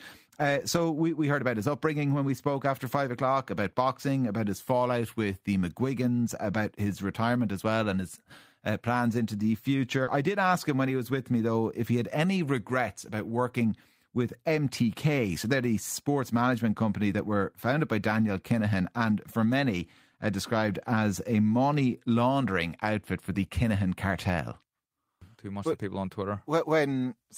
Uh, so we, we heard about his upbringing when we spoke after five o'clock, about boxing, about his fallout with the McGuigans, about his retirement as well, and his uh, plans into the future. I did ask him when he was with me, though, if he had any regrets about working with MTK. So they're the sports management company that were founded by Daniel Kinahan and for many uh, described as a money laundering outfit for the Kinahan cartel. Too much but, people on Twitter. When